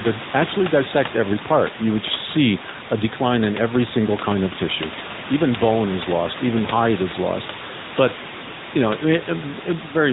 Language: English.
to actually dissect every part, you would see a decline in every single kind of tissue. Even bone is lost. Even hide is lost. But you know, very